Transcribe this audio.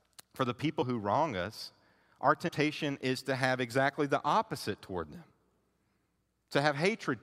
for the people who wrong us, our temptation is to have exactly the opposite toward them, to have hatred